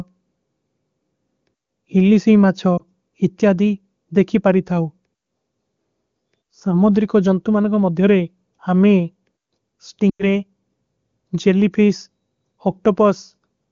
ଇଲିସୀ। ମାଛଵ ଇତ୍ଯାଦୀ ଦେଖୀ ପାରୀ ଥାଓ ସମୋଦ୍ରୀ କୋ ଜନ୍ତୁମାନ କୋ। ମଦ୍ଯୋରେ ହମେଂ ସ୍ଟିଂଗରେ ଜେଲୀଫିସ, ଓକ୍ଟୋପସ